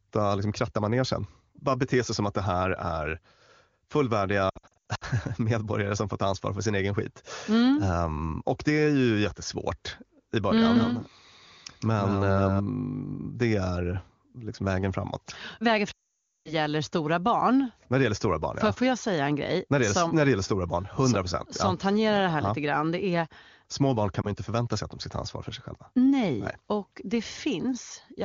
sluta liksom kratta manegen. Bara bete sig som att det här är fullvärdiga medborgare som får ta ansvar för sin egen skit. Mm. Um, och det är ju jättesvårt i början. Mm. Men um, det är liksom vägen framåt. Vägen gäller stora barn. När det gäller stora barn, För, Får jag säga en grej? När det gäller, som, när det gäller stora barn, 100 procent. Som, ja. som tangerar det här ja. lite grann. Det är, Små barn kan inte förvänta sig att de ska ta ansvar för sig själva. Nej, nej. och det finns, jag